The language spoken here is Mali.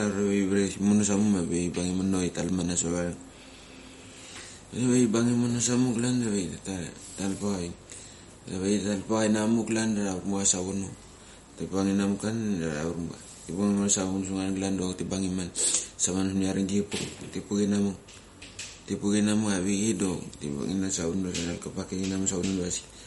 arura vei veis nacha imono ti talmana sava cheng, pe va ti bang imono sumuk klan da tave titalpracha avik, Da tave ti talpracha da ta vermecha savono. Ti bang inamuk klan da ta varmecha. Ivono sa va ngareng klan do ok ti bang ime siminarenggi, ta pek, ti pek ianamak Tipek avichei, dok ti vang imene savono da ta rallea ka baket savono diva asik